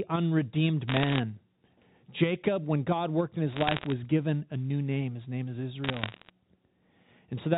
unredeemed man. Jacob, when God worked in his life, was given a new name. His name is Israel. And so that